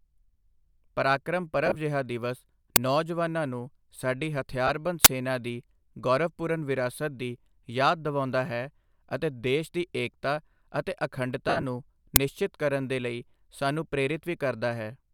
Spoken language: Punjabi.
ਪਰਾਕ੍ਰਮ ਪਰਵ ਜਿਹਾ ਦਿਵਸ ਨੌਜਵਾਨਾਂ ਨੂੰ ਸਾਡੀ ਹਥਿਆਰਬੰਦ ਸੈਨਾ ਦੀ ਗੌਰਵਪੂਰਨ ਵਿਰਾਸਤ ਦੀ ਯਾਦ ਦਿਵਾਉਂਦਾ ਹੈ ਅਤੇ ਦੇਸ਼ ਦੀ ਏਕਤਾ ਅਤੇ ਅਖੰਡਤਾ ਨੂੰ ਨਿਸ਼ਚਿਤ ਕਰਨ ਦੇ ਲਈ ਸਾਨੂੰ ਪ੍ਰੇਰਿਤ ਵੀ ਕਰਦਾ ਹੈ।